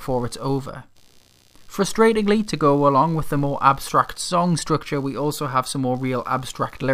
before it's over. Frustratingly, to go along with the more abstract song structure, we also have some more real abstract